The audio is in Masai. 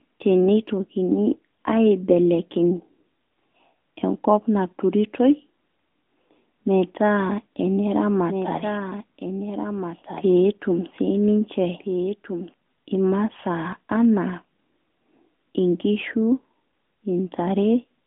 tenitokini aibelekeny enkop naturitoi, metaa eneramatare. Peetum sininche imasaa anaa inkishu, intare,